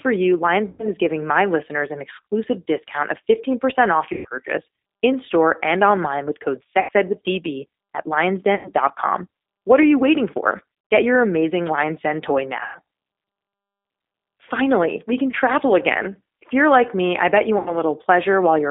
for you, Lion's is giving my listeners an exclusive discount of 15% off purchase in store and online with code SEXEDWithDB at lionsden.com. What are you waiting for? Get your amazing Lion's Den toy now. Finally, we can travel again. If you're like me, I bet you little pleasure while you're